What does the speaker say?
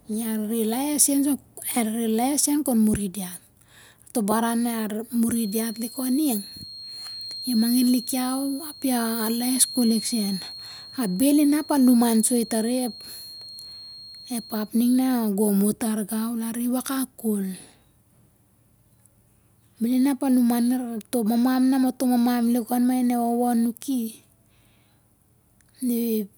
A rere laes sen kon muri diat. To' baran na muri lik diat ning, i mangin lik iau ap a laes ko'l lik sen, ap bel inap al numan soi tar i ep ep ap ning na gom o't tar gau, i wakak ko'l. Bel inap al numan i lar to' mamam na mato mamam lik on ma in e wowo anuki,